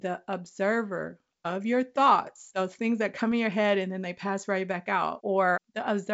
the observer of your thoughts, those things that come in your head and then they pass right back out, or the observer